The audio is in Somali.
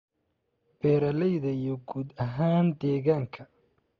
beeralayda iyo guud ahaan deegaanka.